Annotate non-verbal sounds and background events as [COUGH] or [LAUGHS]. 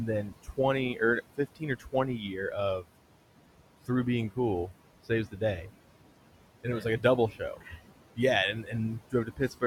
then 20 or er, 15 or 20 year of Through Being Cool saves the day, and it was like a double show. [LAUGHS] Yeah, and, and drove to Pittsburgh